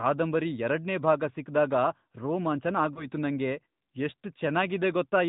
ಕಾದಂಬರಿ ಎರಡ್ನೇ ಭಾಗ ಸಿಕ್ದಾಗ ರೋಮಾಂಚನ ಆಗೋಯ್ತು ನಂಗೆ, ಎಷ್ಟ್ ಚೆನ್ನಾಗಿದೆ ಗೊತ್ತಾ